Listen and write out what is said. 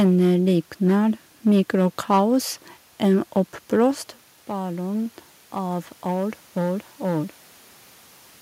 denne likner "Mikrokaos" en oppblåst ballong av ord, ord, ord.